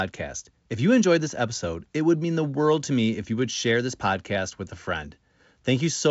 Podcast. If you enjoyed this episode, it would mean the world to me if you would share this podcast with a friend. Thank you so